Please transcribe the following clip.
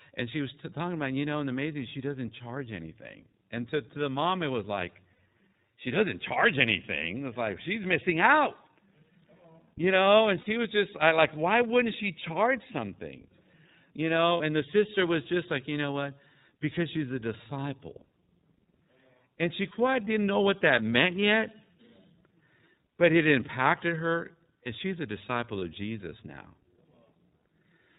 and she was t- talking about, you know, and amazing, she doesn't charge anything. And to, to the mom, it was like, she doesn't charge anything. It's like, she's missing out. You know, and she was just I, like, why wouldn't she charge something? You know, and the sister was just like, you know what? Because she's a disciple. And she quite didn't know what that meant yet, but it impacted her. And she's a disciple of Jesus now